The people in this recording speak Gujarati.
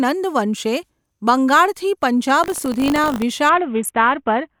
નંદ વંશે બંગાળથી પંજાબ સુધીના વિશાળ વિસ્તાર પર